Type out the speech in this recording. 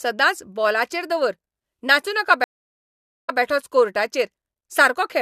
सदांच बॉलाचेर दवर! नाचूं नाका बेठोच कोर्टाचेर. सारको खेळ.